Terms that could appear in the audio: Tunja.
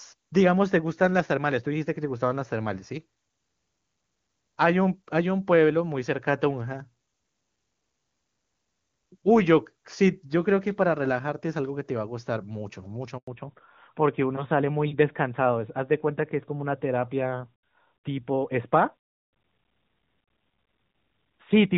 digamos, ¿te gustan las termales? Tú dijiste que te gustaban las termales, ¿sí? Hay un, hay un pueblo muy cerca de Tunja. Uy, yo, sí, yo creo que para relajarte es algo que te va a gustar mucho, mucho, mucho, porque uno sale muy descansado. es- haz de cuenta que es como una terapia tipo spa Sí, tipo